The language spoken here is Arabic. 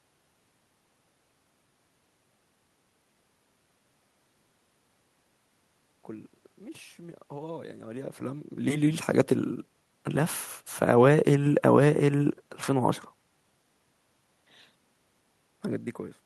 كل مش م- هو آه يعني هو ليه أفلام ليه ليه الحاجات ال- لف في في أوائل أوائل 2010 الحاجات دي كويسة